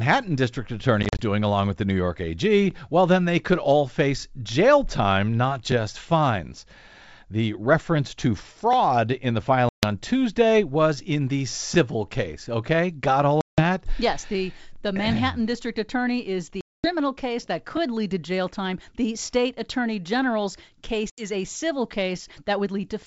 Manhattan district attorney is doing along with the New York AG, well, then they could all face jail time, not just fines. The reference to fraud in the filing on Tuesday was in the civil case. Okay, got all that? Yes, the the Manhattan District Attorney is the criminal case that could lead to jail time. The state attorney general's case is a civil case that would lead to